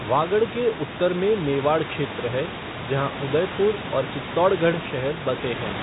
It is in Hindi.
वागड़ के उत्तर में मेवाड़ क्षेत्र है, जहाँ उदयपुर और चित्तौड़गढ़ शहर बसे हैं।